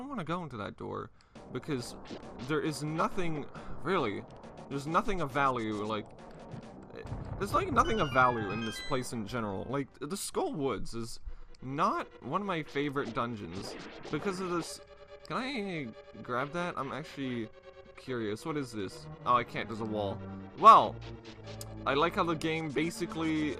want to go into that door. Because there is nothing, really, there's nothing of value. Like, there's like nothing of value in this place in general. Like, the Skull Woods is not one of my favorite dungeons because of this... Can I grab that? I'm actually curious. What is this? Oh, I can't. There's a wall. Well, I like how the game basically